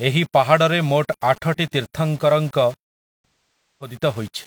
ଏହି ପାହାଡ଼ରେ ମୋଟ ଆଠଟି ତୀର୍ଥଙ୍କରଙ୍କ ଖୋଦିତ ହୋଇଛି ।